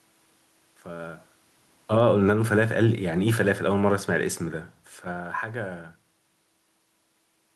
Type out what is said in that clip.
ف اه قلنا له فلافل قال يعني ايه فلافل اول مره اسمع الاسم ده فحاجه